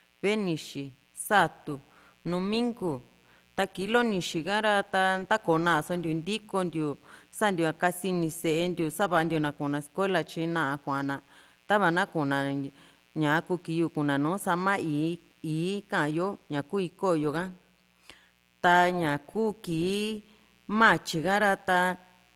venixi satu numingu ta kii lonixi ka ra ta ntakoo nasontiu ntokontiu santiu ña kasini sentiu savantiu na kuna escuela tyi naa kuana tava na kuu na ña kuki yuku na nùù sama ii ii ka´yo ku iko´yo ka ta ña kuu kii matyi kara ta